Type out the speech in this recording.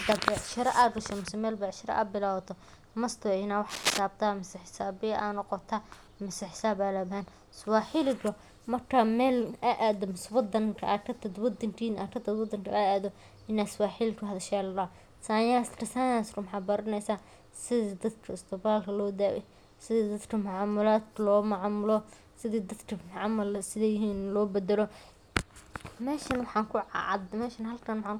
hadad bicshra aad gasho mise mel becshiro aad bilawdo must waye inaad wax xisaabta mise xisaabiye aa noqotaa mise xisab aya lobahan yahay, Swaxiliga marka mel a ado mise wadankana adkatagto ad wadan kale aad aado inaa swaxiliga ku hadasho la rabaa, sayenska maxad baraneysa sidha dadka istabalka lo dabeyo, sidha dadka loomacamilo, sidha dadka camal sidhay yihin lobadelo, meshan halkan maxa